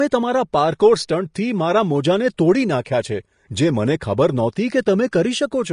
તમારા પાર્કોર સ્ટંટથી મારા મોજાને તોડી નાખ્યા છે, જે મને ખબર નહોતી કે તમે કરી શકો છો.